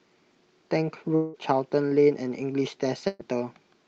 Tank Road Charlton Lane and English Test Centre